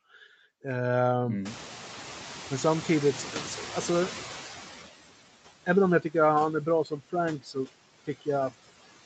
Eh, mm. Men samtidigt, alltså... Även om jag tycker att han är bra som Frank så tycker jag att